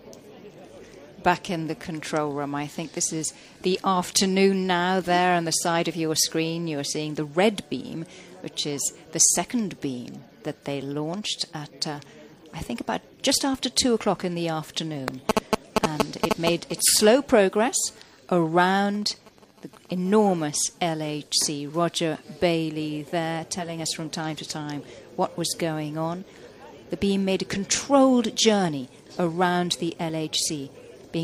back in the control room. I think this is the afternoon now. There on the side of your screen, you are seeing the red beam, which is the second beam that they launched at, uh, I think, about just after two o'clock in the afternoon. And it made its slow progress around the enormous LHC. Roger Bailey there telling us from time to time what was going on. The beam made a controlled journey around the LHC being